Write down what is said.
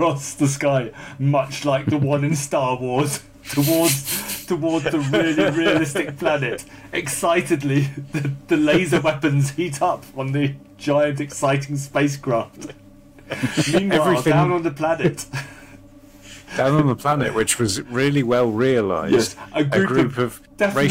across the sky, much like the one in Star Wars." Towards, towards the really realistic planet. Excitedly, the, the laser weapons heat up on the giant, exciting spacecraft. Meanwhile, Everything... down on the planet down on the planet, which was really well realised. Yes, a group, a group of, of